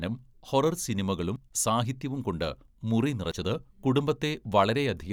horror സിനിമകളും സാഹിത്യവുംകൊണ്ട് മുറി നിറച്ചത് കുടുംബത്തെ വളരെയധികം